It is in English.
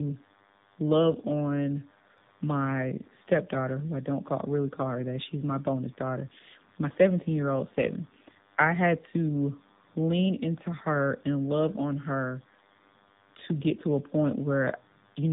love on my stepdaughter, who I don't call really call her that. She's my bonus daughter, my 17 year old, seven. I had to lean into her and love on her to get to a point where, you